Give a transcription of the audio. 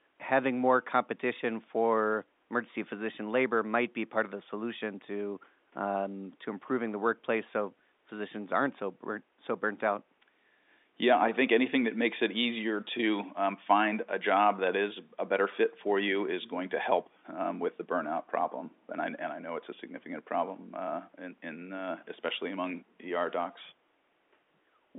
Having more competition for emergency physician labor might be part of the solution to um, to improving the workplace so physicians aren't so burnt, so burnt out. Yeah, I think anything that makes it easier to um, find a job that is a better fit for you is going to help um, with the burnout problem, and I and I know it's a significant problem, uh, in, in uh, especially among ER docs.